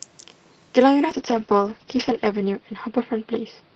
Geylang United Temple Kee Sun Avenue and HarbourFront Place